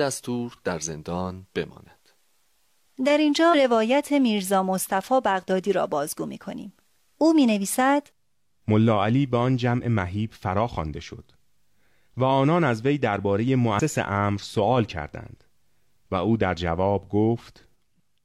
دستور در زندان بماند در اینجا روایت میرزا مصطفی بغدادی را بازگو می کنیم. او می نویسد ملا علی به آن جمع مهیب فرا خوانده شد و آنان از وی درباره مؤسس امر سوال کردند و او در جواب گفت